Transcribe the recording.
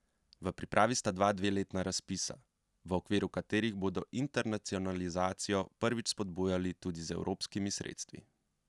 V pripravi sta dva dveletna razpisa, v okviru katerih bodo internacionalizacijo prvič spodbujali tudi z evropskimi sredstvi.